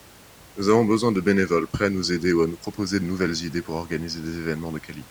nous avons besoin de bénévoles prêts à nous aider ou à nous proposer de nouvelles idées pour organiser des évènements de qualité.